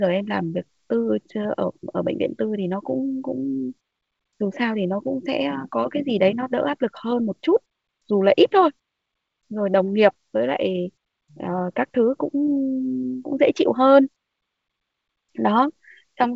giờ em làm việc tư chưa- ở ở bệnh viện tư thì nó cũng cũng dù sao thì nó cũng sẽ có cái gì đấy nó đỡ áp lực hơn một chút dù là ít thôi rồi đồng nghiệp với lại ờ, các thứ cũng cũng dễ chịu hơn đó xong